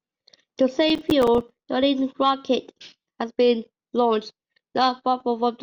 To save fuel, the Ariane rocket has been launched not far from the